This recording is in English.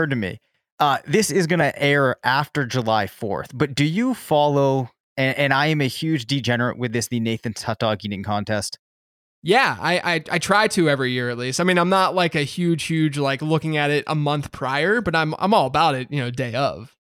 to me. Uh, this is going to air after July 4th, but do you follow? And, and I am a huge degenerate with this, the Nathan's hot dog eating contest. Yeah, I, I, I try to every year at least. I mean, I'm not like a huge, huge like looking at it a month prior, but I'm I'm all about it, you know, day of.